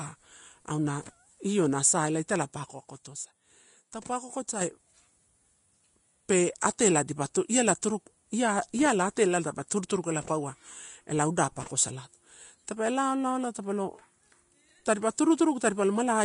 aka auna io na sa elae italae pa ako akotosae. Taupa ako ako tosae pe atela dipa duni iala atela turu iala atela dipa turutuniku ela paua ela uda pako salato, tape lao, lao, lao tape lo, tadipa turuturu tadipa lo mala